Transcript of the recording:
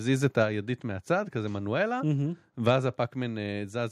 מזיז את הידית מהצד, כזה מנואלה, mm-hmm. ואז הפאקמן אה, זז